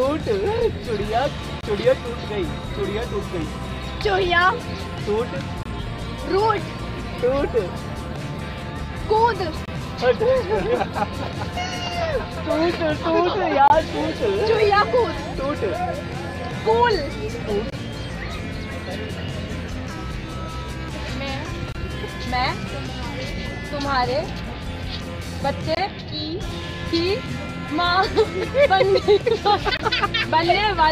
टूट टूट चुड़िया चुड़िया टूट गई चुड़िया टूट गई चुड़िया टूट रूट रूट कूद टूट टूट यार टूट चुया कूद टूट कूल मैं मैं तुम्हारे बच्चे की की माँ बनने बनने